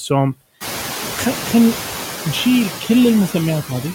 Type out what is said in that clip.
كروموسوم خلينا نشيل كل المسميات هذه